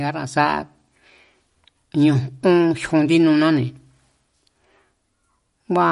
tjiárna ñu ón jyon indí nunáne̱.